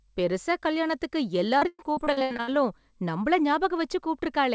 பெருசா கல்யாணத்துக்கு எல்லாரையும் கூப்டலேன்னாலும், நம்மள ஞாபகம் வெச்சு கூப்ட்ருக்காளே...